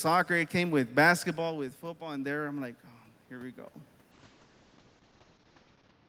soccer, it came with basketball, with football, and there I'm like, oh, here we go.